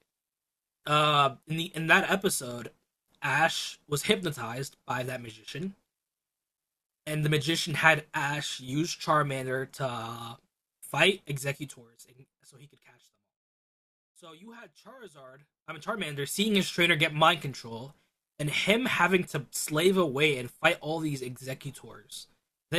Uh, in the in that episode, Ash was hypnotized by that magician, and the magician had Ash use Charmander to uh, fight Executors, and, so he could catch them all. So you had Charizard, I mean Charmander, seeing his trainer get mind control, and him having to slave away and fight all these executors. Then